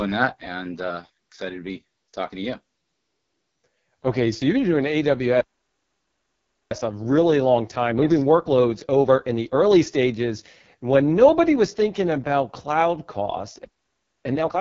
that and uh, excited to be talking to you. Okay, so you've been doing AWS a really long time, moving yes. workloads over in the early stages when nobody was thinking about cloud cost. And now cloud